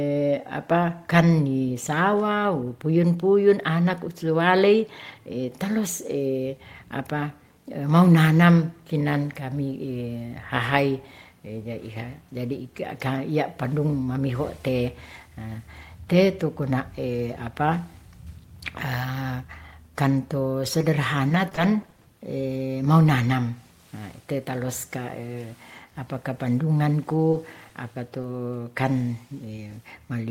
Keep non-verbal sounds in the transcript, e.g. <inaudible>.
<hesitation> kan di sawa wo puyun-puyun anak ucil waley, <hesitation> taluas <hesitation> maunanam kinan ikami i hahay, <hesitation> jadi iyapadung mamiho te, <hesitation> te tukuna <hesitation> kantu sederhana ton <hesitation> maunanam, te taluas ka apakah pandungan ku, kan